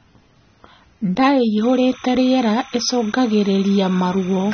Ndaa iihurite rĩera icungafgirirĩa maruo